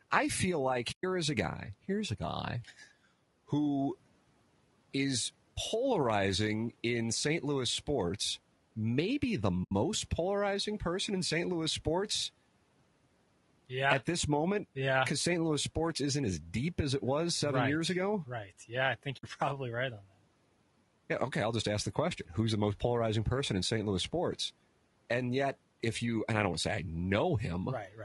I feel like here is a guy, here's a guy who is polarizing in St. Louis sports, maybe the most polarizing person in St. Louis sports. Yeah. At this moment, yeah, because St. Louis sports isn't as deep as it was seven right. years ago. Right. Yeah, I think probably right on that. Yeah, okay, I'll just ask the question. Who's the most polarizing person in St. Louis sports? And yet, if you, and I don't say I know him, right, right,